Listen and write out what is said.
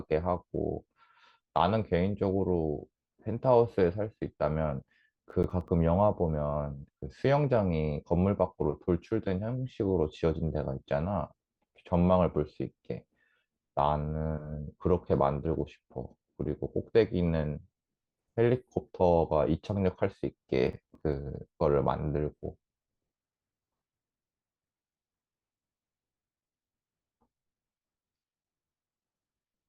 가게 하고 나는 개인적으로 펜트하우스에 살 수 있다면 그 가끔 영화 보면 그 수영장이 건물 밖으로 돌출된 형식으로 지어진 데가 있잖아. 전망을 볼 수 있게. 나는 그렇게 만들고 싶어. 그리고 꼭대기는 헬리콥터가 이착륙할 수 있게 그거를 만들고.